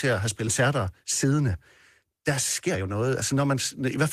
at have spillet koncerter siddende, der sker jo noget. Altså når man, i hvert